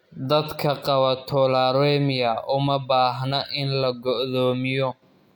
Dadka qaba tularemia uma baahna in la go'doomiyo.